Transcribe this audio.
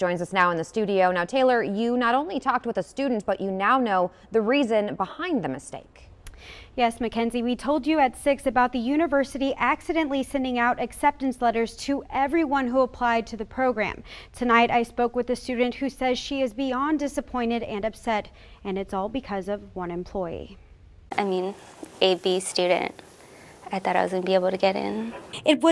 joins us now in the studio. Now, Taylor, you not only talked with a student, but you now know the reason behind the mistake. Yes, Mackenzie, we told you at 6 about the university accidentally sending out acceptance letters to everyone who applied to the program. Tonight, I spoke with a student who says she is beyond disappointed and upset, and it's all because of one employee. I mean, a B student. I thought I was going to be able to get in. It was